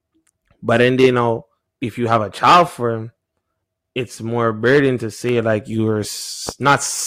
but then you know if you have a child for him it's more burden to say like you are not